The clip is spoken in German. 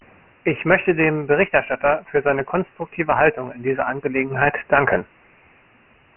Ich möchte dem Berichterstatter für seine konstruktive Haltung in dieser Angelegenheit danken.